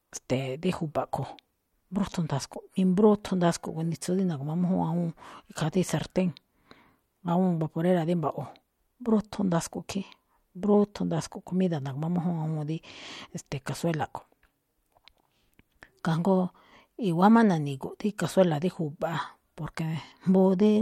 e̱ste̱e̱, dí ju̱ba̱ꞌ kho̱, mbrúthun ndasko̱ꞌ, i̱mbrúthun ndasko̱ꞌ unitsu dí na̱gu̱mamújúun awúun khaa dí sartén, awúun vaporera rí mba̱ꞌwo̱, mbrúthun ndasko̱ꞌ khín, mbrúthun ndasko̱ꞌ comida na̱gu̱mamújúun awúun dí, e̱ste̱e̱, cazuela kho̱. Kajngó i̱wa̱á má na̱ni̱gu̱ꞌ dí cazuela dí ju̱ba̱áꞌ, porque jmbu dí